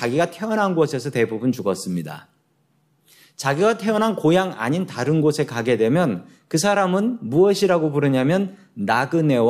자기가 태어난 곳에서 대부분 죽었습니다. 자기가 태어난 고향 아닌 다른 곳에 가게 되면 그 사람은 무엇이라고 부르냐면 나그네와